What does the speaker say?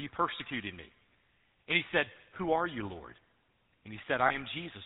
you persecuting me? And he said, Who are you, Lord? And he said, I am Jesus,